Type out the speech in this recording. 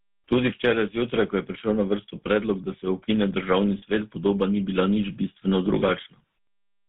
Tudi včeraj zjutraj, ko je prišel na vrsto predlog, da se ukine državni svet, podoba ni bila nič bistveno drugačna.